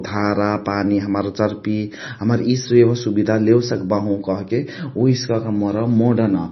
धारा पानी हमार चर्पी हमार इय सेवासुविधा लेवे सकबहु कहके। उहेसे कके मोर मोडर्न